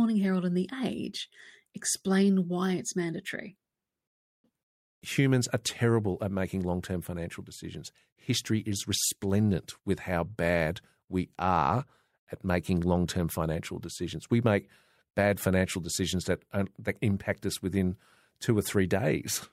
Morning Herald and The Age, explain why it's mandatory. Humans are terrible at making long term financial decisions. History is resplendent with how bad we are at making long term financial decisions. We make bad financial decisions that, that impact us within two or three days.